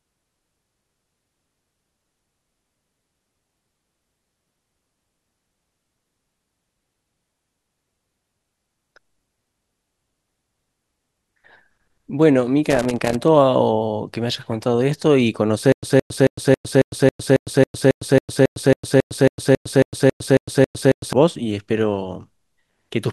Bueno, Mica, me encantó ah, o que me hayas contado esto y conocer vos y espero que tus